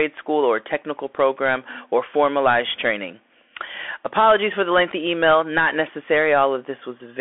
school or a technical program or formalized training. Apologies for the lengthy email. Not necessary. All of this was